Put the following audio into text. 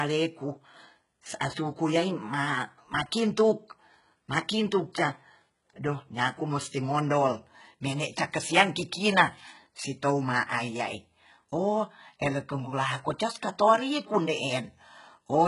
baleiku sa'atuku yai ma-ma kintuk-makintuk ca adoh nyaku musti modol mene cake sian kikina sitouma ayae o elekomgula kocas katorie konde'en ose